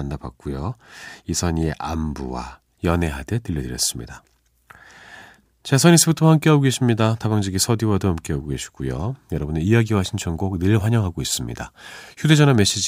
만나봤고요. 이선희의 안부와 연애하듯 들려드렸습니다. 재선이스부터 함께하고 계십니다. 다방지기 서디와도 함께하고 계시고요. 여러분의 이야기와 신청곡 늘 환영하고 있습니다. 휴대전화 메시지